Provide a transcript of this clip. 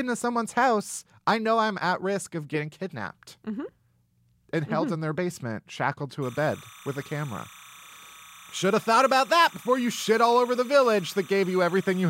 into someone's house, I know I'm at risk of getting kidnapped. Mm-hmm and mm-hmm. held in their basement, shackled to a bed with a camera. Should have thought about that before you shit all over the village that gave you everything you